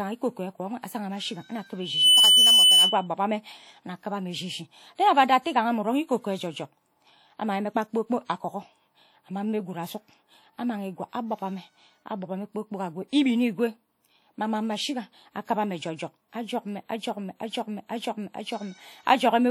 ntaga asen nne mma oven akwo akpob mme anuk akiba mme eshi eshi nwo avon ado ate ame uvu suno irong ikokor eje jok amangi mme kpe kpor kpok agogor amang mme gwud asuk amang ikwa akpob kpob mme akpob kpod mme ikpor kpo akwo ibin ikwo amang mme ashi akiba mme ajejok ajok mme ajok mme ajok mme ajok mmme ajok mme ajoki mme